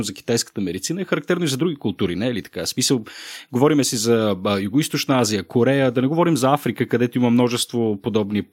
за китайската медицина, е характерно и за други култури, не е ли така? Смисъл, говориме си за Юго-Источна Азия, Корея, да не говорим за Африка, където има множество подобни